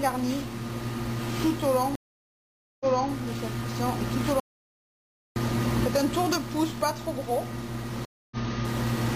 garni tout au long de cette pression et tout au long Faites un tour de pouce pas trop gros,